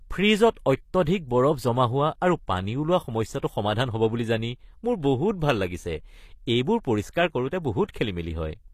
ফ্ৰিজত অত্যধিক বৰফ জমা হোৱা আৰু পানী ওলোৱা সমস্যাটো সমাধান হ’ব বুলি জানি মোৰ বহুত ভাল লাগিছে, এইবোৰ পৰিষ্কাৰ কৰোঁতে বহুত খেলিমেলি হয়।